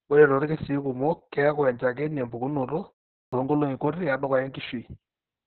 Ore toorkesii kumok, keeku enchakeni empukunoto toonkolong'i kuti edukuya enkishui.